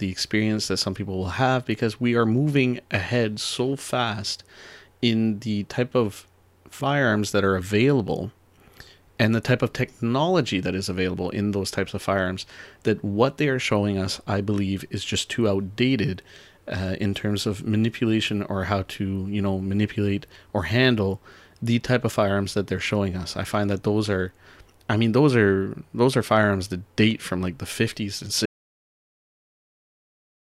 the experience that some people will have because we are moving ahead so fast in the type of firearms that are available and the type of technology that is available in those types of firearms that what they are showing us i believe is just too outdated uh, in terms of manipulation or how to you know manipulate or handle the type of firearms that they're showing us i find that those are i mean those are those are firearms that date from like the 50s and 60s